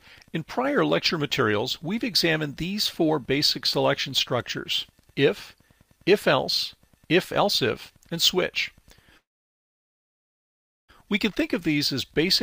In prior lecture materials, we've examined these four basic selection structures, if, if-else, if-else-if, and switch. We can think of these as basic